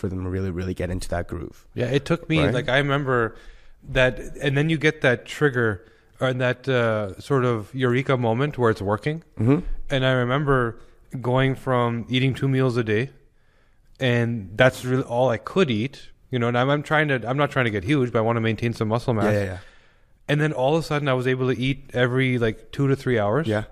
for them to really, really get into that groove. Yeah. It took me, right? like, I remember that. And then you get that trigger and that uh, sort of eureka moment where it's working. Mm-hmm. And I remember going from eating two meals a day, and that's really all I could eat. You know, and I'm, I'm trying to, I'm not trying to get huge, but I want to maintain some muscle mass. Yeah, yeah, yeah. And then all of a sudden, I was able to eat every like two to three hours. Yeah.